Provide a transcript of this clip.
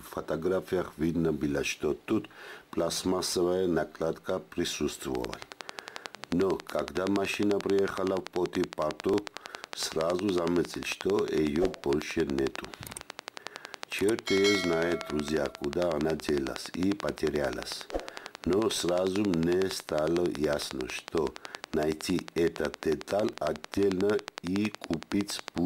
в фотографиях видно было, что тут пластмассовая накладка присутствовала. Но когда машина приехала в Поти-Парту, сразу заметил, что ее больше нету. Черт ее знает, друзья, куда она делась и потерялась. Но сразу мне стало ясно, что найти этот деталь отдельно и купить